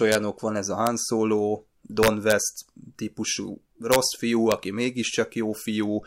olyanok, van ez a Han Solo, Don West típusú rossz fiú, aki mégiscsak jó fiú,